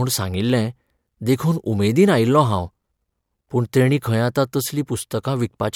म्हूण सांगिल्लें देखून उमेदीन आयिल्लों हांव. पूण तेणीं खंय आतां तसलीं पुस्तकां विकपाचें